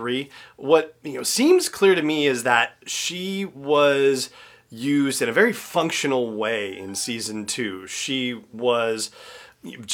three, what you know seems clear to me is that she was used in a very functional way in season two. She was